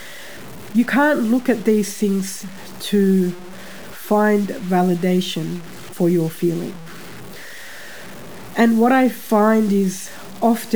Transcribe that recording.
You can't look at these things to find validation for your feeling. And what I find is often